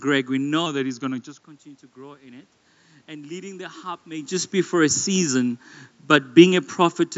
Greg. We know that he's going to just continue to grow in it. And leading the hub may just be for a season, but being a prophet to